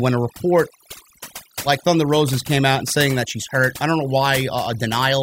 when a report like Thunder Roses came out and saying that she's hurt. I don't know why uh, a denial